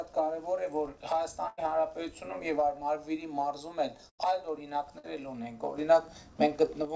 շատ կարեւոր է, որ Հայաստանի Հանրապետությունում եւ Արմավիրի մարզում են այլ օրինակներ էլ ունենք։ Օրինակ, մենք գտնվում